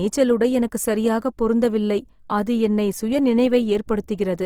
நீச்சலுடை எனக்கு சரியாக பொருந்தவில்லை, அது என்னை சுயநினைவை ஏற்படுத்துகிறது.